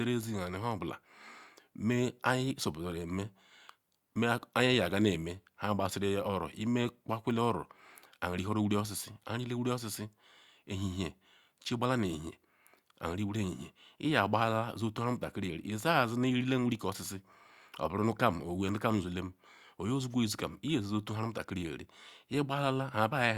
edeziri nhe nunha obula mehayi suppoziri eme meayi yaganeme nhe gbaziri oro imekwakole oro anriuhoru iri osheshi, anrikole irioshishi ehehen chiaba nu ehehen anriwuri ehehen iya gbahada zotu nhe omutakiri yeri lea si nu irile wuri ke oshishi oburu nu kam owee nu kam zulen oyo zuqwu izikam iye ji otuharu nhe omutakiri yeri iqbana maba ayaha